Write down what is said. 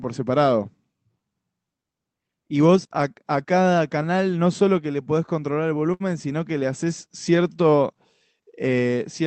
por separado. Y vos a, a cada canal no solo que le podés controlar el volumen, sino que le haces cierto, eh,